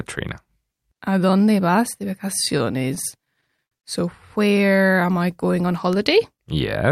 Catriona? ¿A dónde vas de vacaciones? So, where am I going on holiday? Yes,